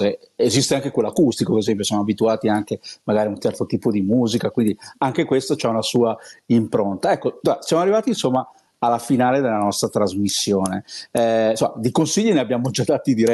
Esiste anche quello acustico, per esempio, siamo abituati anche magari a un certo tipo di musica, quindi anche questo ha una sua impronta. Ecco, siamo arrivati insomma alla finale della nostra trasmissione. Eh, insomma, di consigli ne abbiamo già dati, direi,